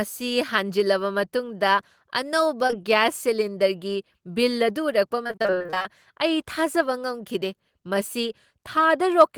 ꯃꯁꯤ ꯍꯥꯟꯖꯤꯟꯂꯕ ꯃꯇꯨꯡꯗ ꯑꯅꯧꯕ ꯒ꯭ꯌꯥꯁ ꯁꯤꯂꯤꯟꯗꯔꯒꯤ ꯕꯤꯜ ꯑꯗꯨ ꯎꯔꯛꯄ ꯃꯇꯝꯗ ꯑꯩ ꯊꯥꯖꯕ ꯉꯝꯈꯤꯗꯦ ꯫ ꯃꯁꯤ ꯊꯥꯗ ꯔꯣꯀꯦꯠ